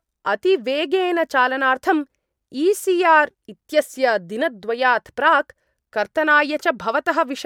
अतिवेगेन चालनार्थं ई.सी.आर्. इत्यस्य दिनद्वयात् प्राक् कर्तनाय च भवतः